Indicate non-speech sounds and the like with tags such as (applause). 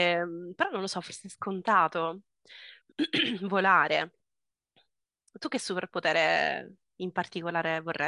Ehm, però non lo so, forse è scontato (clears throat) volare. Tu che superpotere in particolare